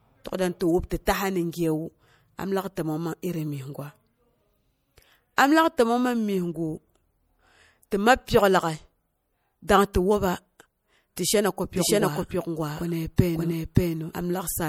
tək dati woba ti taha ni gyewu, am lak təmong man iri nyesgwa. am lak tənong mang nyesgu ti mab pyok lagai, dang ti woba, ti shena ko pyok gwa koni painu am lak